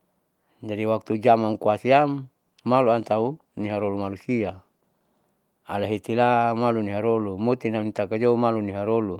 Jadi waktu jaman koasiam maluam tahu niharoru alusia alihitiam niharolu mutinam iharolu